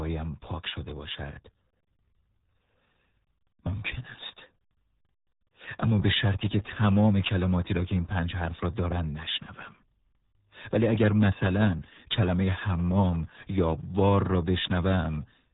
پاک شده باشد ممکن است اما به شرطی که تمام کلماتی را که این پنج حرف را دارند نشنوم ولی اگر مثلا کلمه حمام یا بار را بشنوم